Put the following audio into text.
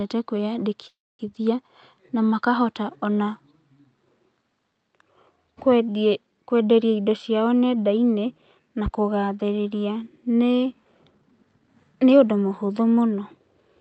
kwiyandĩkithia, na makahota ona kwendia, kwenderia indo ciao nendainĩ, na kũgathĩrĩria. Nĩ, nĩ ũndũ mũhũthu mũno.